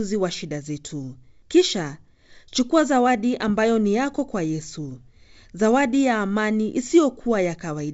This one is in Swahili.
wa shida zetu. Kisha chukua zawadi ambayo ni yako kwa Yesu, zawadi ya amani isiyokuwa ya kawaida,